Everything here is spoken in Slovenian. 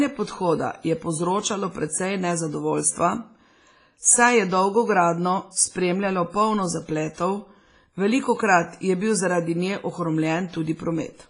podhoda je povzročalo precej nezadovoljstva, saj je dolgo gradnjo spremljalo polno zapletov, velikokrat je bil zaradi nje ohromljen tudi promet.